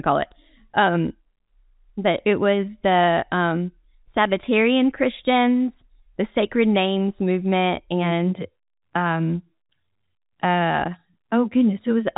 to call it. Um, but it was the um, Sabbatarian Christians, the Sacred Names movement, and um, uh, oh goodness, it was